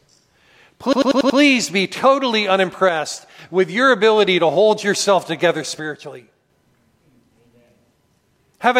Please be totally unimpressed with your ability to hold yourself together spiritually. Have